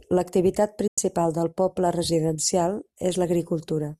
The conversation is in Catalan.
l'activitat principal del poble residencial és l'agricultura.